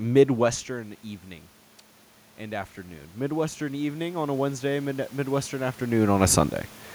midwestern evening and afternoon. Midwestern evening on a Wednesday, mid- midwestern afternoon on a Sunday.